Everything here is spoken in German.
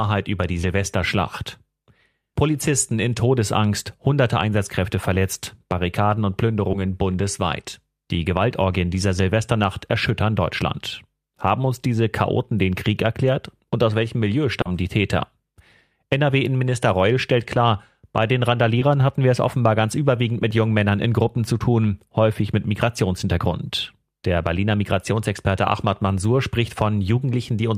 Wahrheit über die Silvesterschlacht. Polizisten in Todesangst, hunderte Einsatzkräfte verletzt, Barrikaden und Plünderungen bundesweit. Die Gewaltorgien dieser Silvesternacht erschüttern Deutschland. Haben uns diese Chaoten den Krieg erklärt und aus welchem Milieu stammen die Täter? NRW-Innenminister Reul stellt klar, bei den Randalierern hatten wir es offenbar ganz überwiegend mit jungen Männern in Gruppen zu tun, häufig mit Migrationshintergrund. Der Berliner Migrationsexperte Ahmad Mansour spricht von Jugendlichen, die